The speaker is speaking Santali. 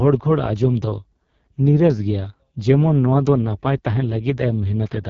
ᱜᱷᱚᱲᱜᱷᱚᱲ ᱟᱸᱡᱚᱢ ᱫᱚ ᱱᱤᱨᱟᱥ ᱜᱮᱭᱟ, ᱡᱮᱢᱚᱱ ᱱᱚᱣᱟ ᱫᱚ ᱱᱟᱯᱟᱭ ᱛᱟᱦᱮᱱ ᱞᱟᱹᱜᱤᱫᱼᱮ ᱢᱤᱱᱦᱟᱹᱛ ᱮᱫᱟ